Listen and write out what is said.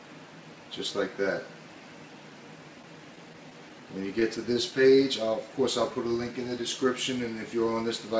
Just like that. When you get to this page, I'll, of course, I'll put a link in the description, and if you're on this device,